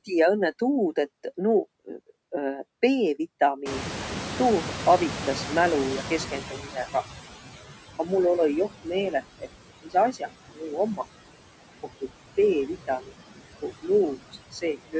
tiiä õnnõ tuud, et nuuq B-vitamiin, tuu avitas mälu ja keskendumisegaq. A mul olõ-i joht meeleh, et mis as'aq nuuq ommaq, koh tuud B-vitamiini niguq luudusõh seeh